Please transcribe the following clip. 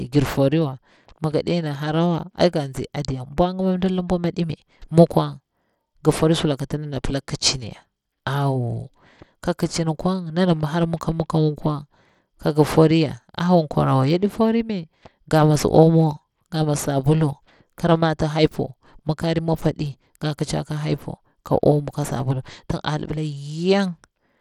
gir fori wa, mi ga ɗena harawa ai gan nzi adiya, bwangi ma wala mdir lumbwa ɗime, mi kwang, gifori sulaka ti nda na pila kicin niya awo, ka kicin kwang dana hara mi ka mi ka mi ka mmi kwang, ka gi fori ya awo nkwara wa yaɗi fori mai, ga mas omo ga masa sabulu, kara mati hypo, mi kari mwapu ɗi, ga kica ka hypo ka omo ka sabulu tin a lubilla yang,